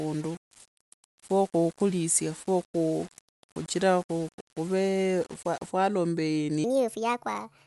fundu fwa khulisya fwekhuchira khuve fwalomba nini yefu yakwa